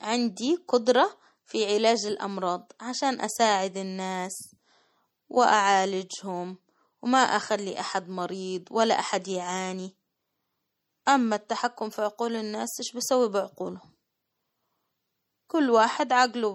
عندي قدرة في علاج الأمراض عشان أساعد الناس، وأعالجهم، وما أخلي أحد مريض ولا أحد يعاني، أما التحكم في عقول الناس إيش أسوي بعقولهم؟ كل واحد عجله